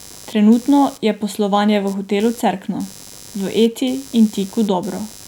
Trenutno je poslovanje v Hotelu Cerkno, v Eti in Tiku dobro.